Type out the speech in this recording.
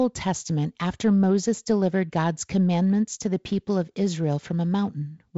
Old Testament, after Moses delivered God's commandments to the people of Israel from a mountain,